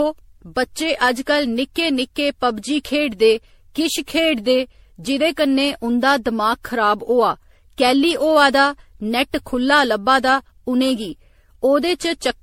बच्चे अजकल निक्के निक्के पबजी खेढदे किश खेढदे जिदे कन्नै उं'दा दमाग खराब होआ कैह्‌ली होआ दा नैट खु'ल्ला लब्भा दा उं'नेंगी ओह्दे च